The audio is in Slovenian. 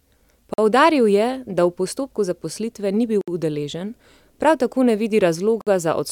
Poudaril je, da v postopku zaposlitve ni bil udeležen, prav tako ne vidi razloga za